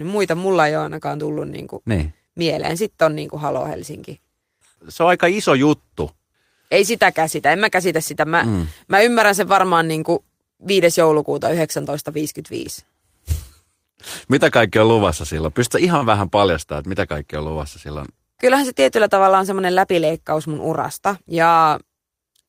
Muita mulla ei ole ainakaan tullut niinku niin mieleen. Sitten on niin kuin Halo Helsinki. Se on aika iso juttu. Ei sitä käsitä, en mä käsitä sitä. Mä, mm. mä ymmärrän sen varmaan niin kuin 5. joulukuuta 1955. mitä kaikki on luvassa silloin? Pystytkö ihan vähän paljastamaan, että mitä kaikki on luvassa silloin? Kyllähän se tietyllä tavalla on semmoinen läpileikkaus mun urasta. Ja